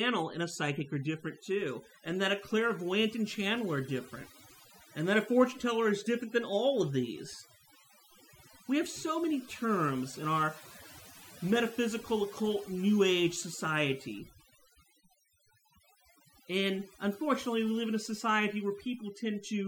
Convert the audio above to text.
and a psychic are different too, and that a clairvoyant and channel are different, and that a fortune teller is different than all of these. We have so many terms in our metaphysical, occult, new age society. And unfortunately, we live in a society where people tend to